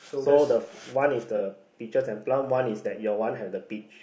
so the one is the picture then plum one is that your one have the peach